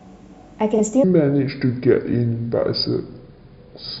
I can still manage to get in but it's a